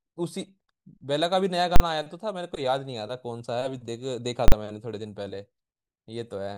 उसी बेला का भी नया गाना आया तो था मेरे को याद नहीं आ रहा कौन सा है अभी देख देखा था मैंने थोड़े दिन पहले ये तो है